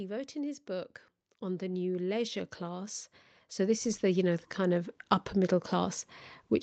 wrote in his book on the new leisure class. So this is the you know the kind of upper middle class which